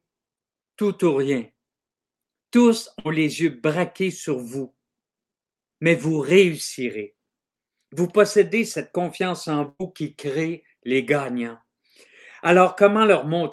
tout ou rien. Tous ont les yeux braqués sur vous mais vous réussirez. Vous possédez cette confiance en vous qui crée les gagnants. Alors comment leur montrer